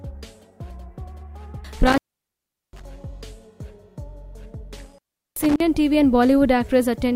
Indian TV and Bollywood actress attended